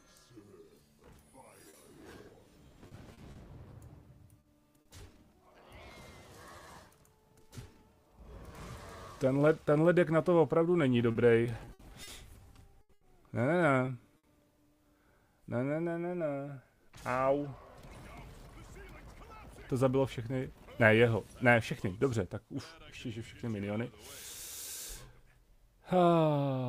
Tenhle, tenhle deck na to opravdu není dobrý. Ne, ne, ne. Ne, ne, ne, ne, ne. Au. To zabilo všechny. Ne, jeho. Ne, všechny. Dobře, tak už. Ještě, že všechny miliony. Ha,